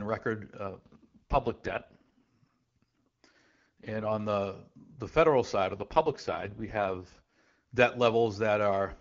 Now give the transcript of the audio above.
record uh, public debt. And on the, the federal side or the public side, we have debt levels that are,